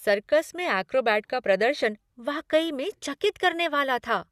Circus में acrobat का प्रदर्शन वाकई में चकित करने वाला था!